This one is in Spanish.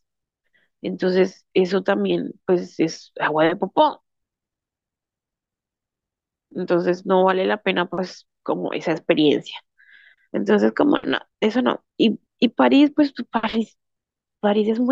Entonces, eso también, pues, es agua de popó. Entonces, no vale la pena, pues, como esa experiencia. Entonces, como, no, eso no. Y, y París, pues, tú- París, París es muy